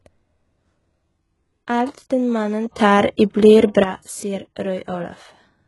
Alt den mannen tar i blir bra, sier Roy-Olav.